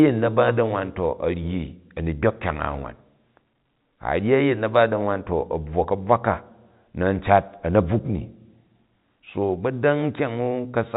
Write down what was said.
a̱yin na ba da̱ nwan to a̱ ryi a̱ ni gbok kyang a nwan. Ku̱ a ryi a̱yin na̱ ba da nwan to a̱ bvwo ka̱bvwa ka, na̱ n cat a̱ na̱ bvuk ni. So a̱gbodang kyang u ka̱sa